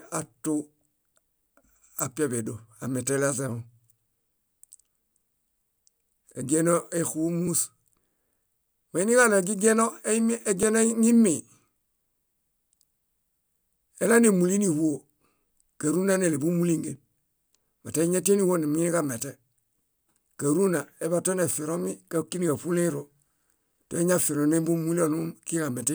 oiniatu ápiaḃedoṗ: ametelaźeom. Egieno éxumus. Moiniġaɭo egigieno eimi egieno eŋimi, élanemuliniĥuo, káruna néleḃumulingen mata eñatia níĥuo numuiniġamete. Káruna eḃatonefiromi, kákiniġaṗulẽero. Toeñafiro oɭum kiġamete